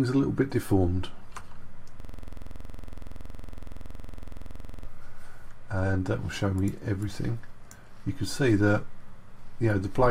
a little bit deformed. and that will show me everything, you can see that you know the blade